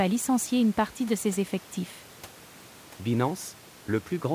va licencier une partie de ses effectifs. Binance, le plus grand